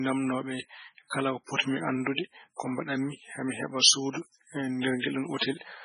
naamno ɓe kala ko potmi anndude, ko mbaɗat mi haa mi heɓa suudu e nder ngel ɗoon otel.